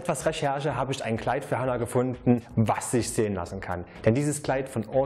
etwas Recherche habe ich ein Kleid für Hannah gefunden, was sich sehen lassen kann. Denn dieses Kleid von